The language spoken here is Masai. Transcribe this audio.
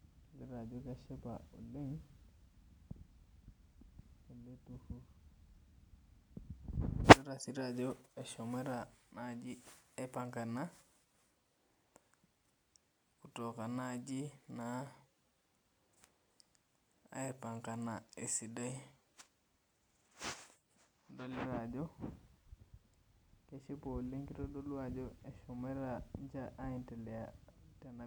adolta ajo keshipa oleng eleturur adolta ajo eahomoita aipnga ena kutoki nai aipangana esidai adolta ajo keahipa oleng kitodolu ajo eshomo aiendelea